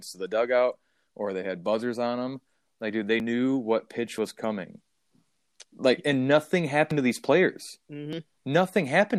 to the dugout, or they had buzzers on them like, dude, they knew what pitch was coming. Like, and nothing happened to these players. Mm-hmm. Nothing happened